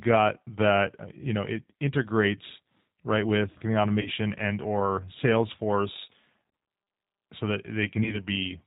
got that. Uh, you know, it integrates right with getting automation and or Salesforce so that they can be